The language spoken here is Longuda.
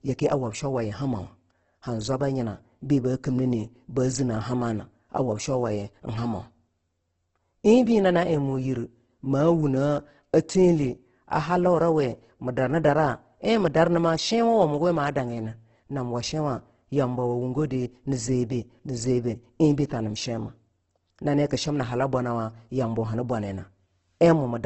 yake a wab shwawayea hamawa han zwabayina bii ba kimnini ba zii naa hamana a wabshwawaye eing hammoh eing be nyina a eing moh yir ma wunne a theali a halaurawi mii darnidara, eing mii darnima shenwawa wea ma dangina namwa shenwa yambo wungodi ii zebe nii zebe eing be thanim shima nani kii shimna hala bwanawa yambo hani bwanina eing mu mii